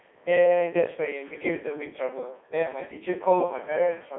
then that's where it became into a big trouble then my teacher call my parents my